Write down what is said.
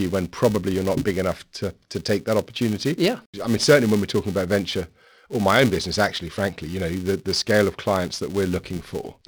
when probably you're not big enough to, to take that opportunity. Yeah. I mean, certainly when we're talking about venture or my own business, actually, frankly, you know, the, the scale of clients that we're looking for.